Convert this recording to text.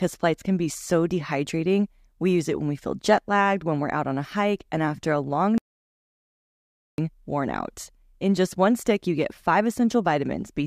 because flights can be so dehydrating. We use it when we feel jet lagged, when we're out on a hike, and after a long feeling worn out. In just one stick, you get five essential vitamins